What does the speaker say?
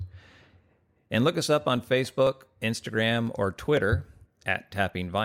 And look us up on Facebook, Instagram, or Twitter at Tapping